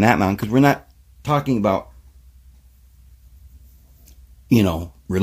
that mountain, because we're not talking about, you know,